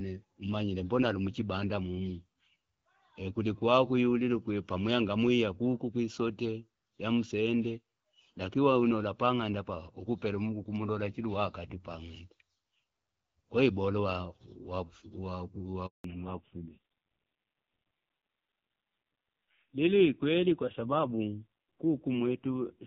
umanyile mbona ali muchaibanda mumu kuliko uwakunyulila pamwi yangamuizya kuko mwisote yamsende lakini wino alipanganda paa ukupela ukumlola chila uwakati pang'anda paa ukupela ukumlola chila uwakati pang'anda kwahiyo bora uwakufuga. Lilyo ikweli kwa sababu kuumwitu